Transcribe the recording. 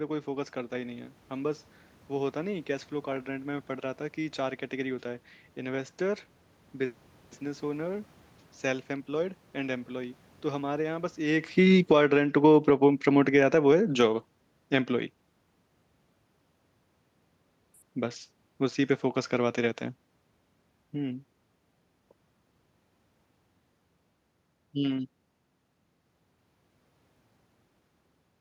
पे कोई फोकस करता ही नहीं है हम बस वो होता नहीं कैश फ्लो क्वाड्रेंट में मैं पढ़ रहा था कि चार कैटेगरी होता है investor business owner self employed and employ तो हमारे यहाँ बस एक ही क्वाड्रेंट को प्रमोट किया जाता है वो है जॉब एम्प्लॉय बस उसी पे फोकस करवाते रहते हैं हम्म हम्म